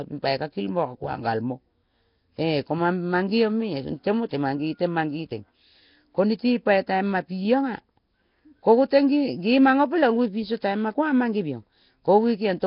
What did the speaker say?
pai ka kilvora kuang gal mo. E-ko mam mangeong mea song te mote, mange teng, mange teng. Ko nete pai tai mapionga-ko goteng ge manga peleng ngonge piso tai ma kuang mang geviong. Ko ngonge kengiong